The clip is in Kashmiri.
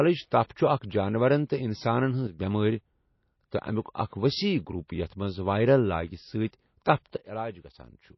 فالج تپھ چُھ اكھ جانورن تہٕ انسانن ہنزِ بیمارِ تہٕ اَمیک اكھ وسیح گروٗپ یَتھ منٛز وائرل لاگہِ سۭتۍ تپھ تہٕ علاج گژھان چُھ ۔